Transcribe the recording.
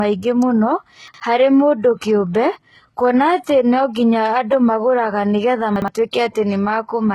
maingĩ mũno harĩ mũndũ kĩũmbe, kuona atĩ no nginya andũ magũraga, nĩ getha matuĩke atĩ nĩ makũmarĩa